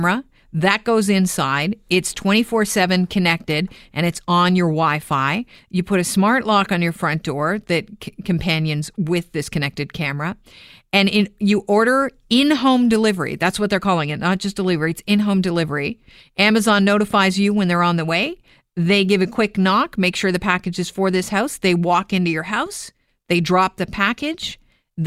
that goes inside. It's 24 7 connected and it's on your Wi Fi. You put a smart lock on your front door that c- companions with this connected camera and in, you order in-home delivery. That's what they're calling it, not just delivery. It's in-home delivery. Amazon notifies you when they're on the way. They give a quick knock, make sure the package is for this house. They walk into your house. They drop the package.